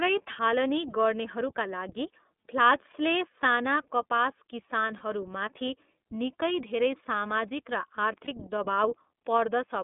थालनी गर्नेहरूका लागि, फ्लाच्सले साना कपास किसानहरूमाथि निकै धेरै सामाजिक र आर्थिक दबाउ पर्दछ